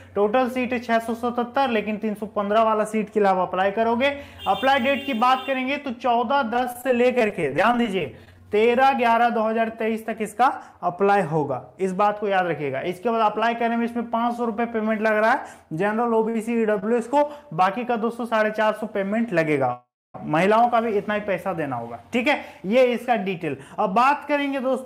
total seat 677 लेकिन 315 वाला seat के लिए आप अप्लाई करोगे अप्लाई डेट की बात करेंगे तो 14 दस से लेकर के ध्यान दीजिए 13 ग्यारह 2023 तक इसका अप्लाई होगा इस बात को याद रखिएगा इसके बाद अप्लाई करने में इसमें पाँच सौ पेमेंट लग रहा है जनरल ओबीसी ईडब्ल्यूएस को बाकी का दोस्तों साढ़े चार सौ पेमेंट लगेगा महिलाओं का भी इतना ही पैसा देना होगा ठीक है ये इसका डिटेल अब बात करेंगे